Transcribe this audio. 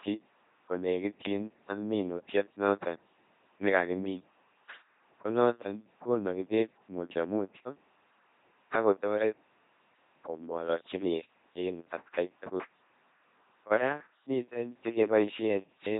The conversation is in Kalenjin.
konegityin ak minutiet noton ne kakimin ko noton konogi beek mutyo mutyo ako toret komororji beek en atkai tugul. Koraa miten cheke boishen en